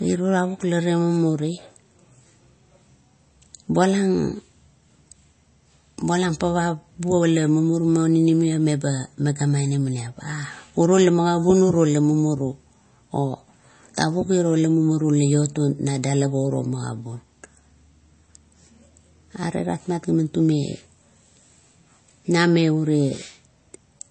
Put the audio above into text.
uro tavuk la tale mumuri bualang, bualang pavap buo la mumurum maun inamaniap, meba megama inamaniap, uro la magabun. Are lapmat latume nameure,